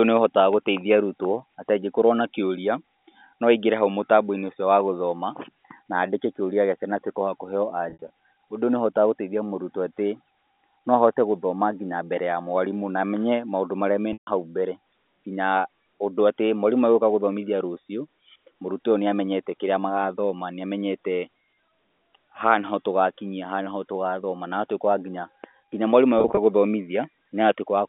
ũyũ nĩ ũhotaga gũteithia arutwo atĩ angĩkorwo na kĩũria no aingĩre hau mũtambo-inĩ icio wa gũthoma na andĩke kĩuria gĩake na atuĩke wa kũheo anja . Ũndũ ũyũ nĩ ũhotaga gũteithia mũrutwo atĩ no ahote gũthoma nginya mbere ya mwarimũ na amenye maũndũ marĩa me hau mbere, nginya ũndũ atĩ mwarimũ agĩũka guthomithia rũcio, mũrutwo ũyũ nĩ amenyete kĩrĩa magathoma, nĩamenyete haha nĩho tũgakinyia, haha nĩ ho tũgathoma na agatwĩka nginya mwarimũ agĩũka gũthomithia, nĩ agatuĩka wa